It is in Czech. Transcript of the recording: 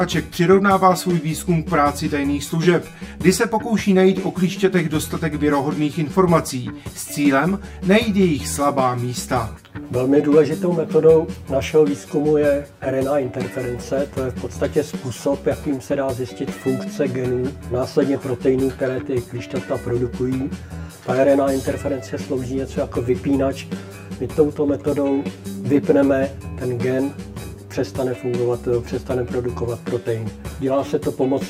přirovnává svůj výzkum k práci tajných služeb, kdy se pokouší najít o klíštětech dostatek věrohodných informací s cílem najít jejich slabá místa. Velmi důležitou metodou našeho výzkumu je RNA interference. To je v podstatě způsob, jakým se dá zjistit funkce genů, následně proteinů, které ty klíšťata produkují. Ta RNA interference slouží něco jako vypínač. My touto metodou vypneme ten gen přestane fungovat, eh, přestane produkovat protein. Dělá se to pomocí